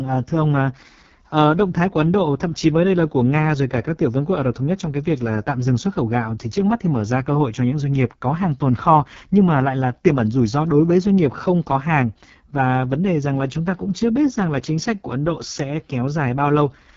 à, thưa ông à, ờ, động thái của Ấn Độ thậm chí mới đây là của Nga rồi cả các tiểu vương quốc Ả Rập thống nhất trong cái việc là tạm dừng xuất khẩu gạo thì trước mắt thì mở ra cơ hội cho những doanh nghiệp có hàng tồn kho nhưng mà lại là tiềm ẩn rủi ro đối với doanh nghiệp không có hàng và vấn đề rằng là chúng ta cũng chưa biết rằng là chính sách của Ấn Độ sẽ kéo dài bao lâu.